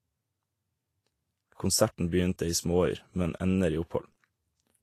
Konserten begynte i småyr , men ender i opphold.